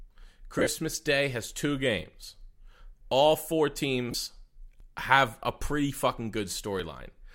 Christmas Day has two games. All four teams have a pretty fucking good storyline.